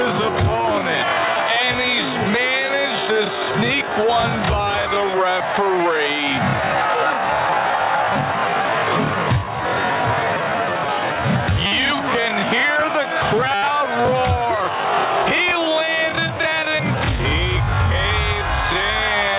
his opponent. And he's managed to sneak one by the referee. You can hear the crowd roar. He landed that and he caves in.